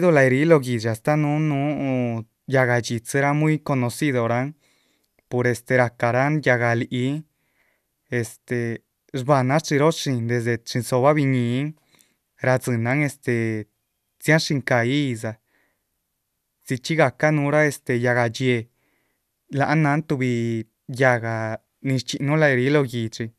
láh ríh lóho guihdxi astáh núhun núh yáhga dxitziraa núhu. conocidoran pur este rahcaran yáhga líhic, este shbáhanan shchxiróho shín desde chin dzóhobah biñíhin radzínan este dziáhan shinca´yih yíhdza dzichxí gahca núhurah ewte yáhga. dxiéhe lac han náhan tuhbi yáhga nin shchxin nuh lahyi ríh lóho guihdxi